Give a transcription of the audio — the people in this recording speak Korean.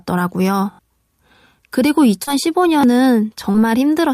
같더라고요. 그리고 2015년은 정말